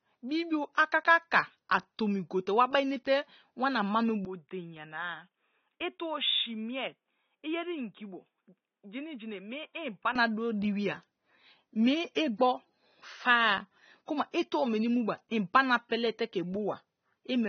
bibio akaka ha a tomi gote wabar mete wana ama me bo dein youa-a tulos si mie syen inges jéné jèné mi mbana dno duai ya mie igbo fea kuma itubo me muba inbana pele te̱ ke boba imeni